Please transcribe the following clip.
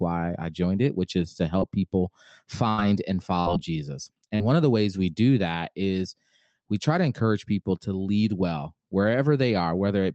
why I joined it, which is to help people find and follow Jesus. And one of the ways we do that is we try to encourage people to lead well wherever they are, whether it